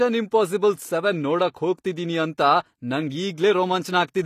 Impossible seven ನೋಡಕ್ ಹೋಗ್ತಿದೀನಿ ಅಂತ ನಂಗ್ ಈಗ್ಲೇ ರೋಮಾಂಚ್ನ ಆಗ್ತಿದೆ.